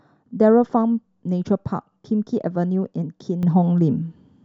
Dairy Farm Nature Park Kim Keat Avenue and Keat Hong Link